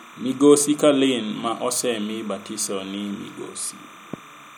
Migosi Kalin, ma osemi batiso ni "Migosi.